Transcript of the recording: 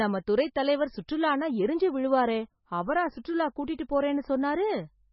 நம்ம துறைத் தலைவர் சுற்றுலானா எரிஞ்சி விழுவாரே அவரா சுற்றுலா கூட்டிட்டு போறேனு சொன்னாரு